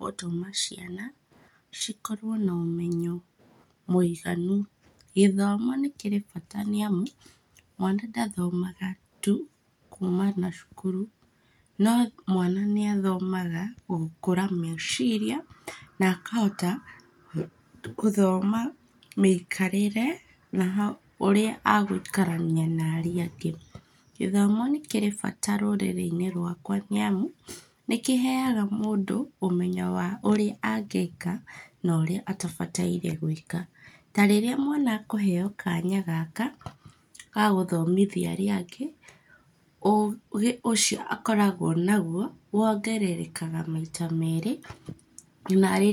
gũtũma ciana, cikorwo na ũmenyo mũiganu, gĩthomo nĩ kĩrĩ bata niamu, mwana ndathomaga tu kuma na cukuru, no mwana nĩathomaga gũkũra meciria, na akahota, gũthoma mĩikarĩre, na ha ũrĩa agũikarania na arĩa angĩ. Gĩthomo nĩkĩrĩ bata rũrĩrĩinĩ rwakwa niamu nĩkĩheaga mũndũ ũmenyo wa ũrĩa angĩka, na ũrĩa atabataire gwĩka. Tarĩrĩa mwana akũheo kanya gaka ga gũthomithia arĩa angĩ, ũgĩ ũcio akoragwo naguo, wongererekaga maita merĩ, na